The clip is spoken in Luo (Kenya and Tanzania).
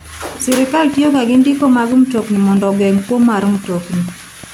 Sirkal tiyo ga gi ndiko mag mtokni mondo ogeng' kwo mar mtokni.